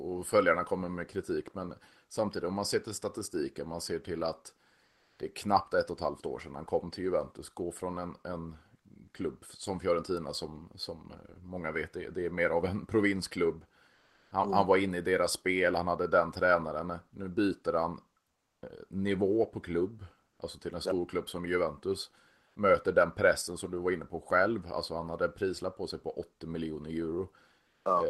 och, följarna kommer med kritik, men samtidigt om man ser till statistiken, man ser till att det är knappt ett och ett halvt år sedan han kom till Juventus, gå från en, en klubb som Fiorentina som, som eh, många vet det, är mer av en provinsklubb. Han, mm. han, var inne i deras spel, han hade den tränaren. Nu byter han eh, nivå på klubb, alltså till en stor ja. klubb som Juventus. Möter den pressen som du var inne på själv, alltså han hade prislapp på sig på 80 miljoner euro. Ja.